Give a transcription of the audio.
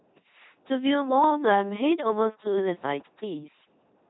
to view more of them head over to their site please